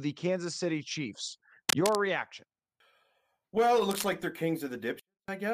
the Kansas City Chiefs. Your reaction? Well, it looks like they're kings of the dip. I guess